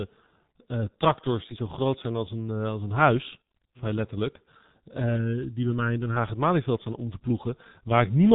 eh, tractors die zo groot zijn als een, eh, als een huis, vrij letterlijk. die bij mij in Den Haag het Malieveld staan om te ploegen. Waar ik niemand